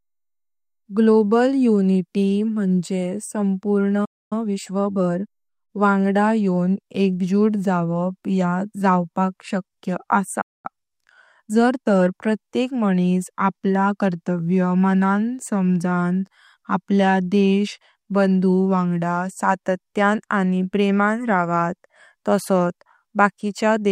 Global unity म्हणजे संपूर्ण विश्वभर वांगडा यों एकजूट जावपाक शक्य आसा। जर तार प्रत्येक मनिस आपला कर्तव्य मनन समजन आपल्या देश बंधु वांगडा सतत्यान आणी प्रेमान राखात तसोत बाकीच्या